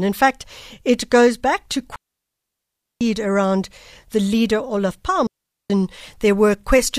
in fact, it goes back to question indeed around the leader Olof Palme, in there were question